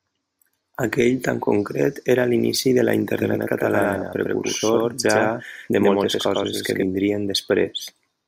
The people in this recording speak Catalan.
Aquell, tan concret, era l'inici de la Internet catalana, precursor ja de moltes coses que vindrien després.